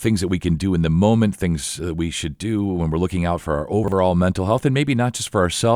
things that we can do in the moment, things that we should do when we're looking out for our overall mental health and maybe not just for ourselves,